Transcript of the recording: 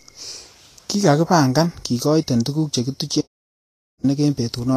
Kikakibangan kikoite tukuk chekituche ak.serunek eng betunotok.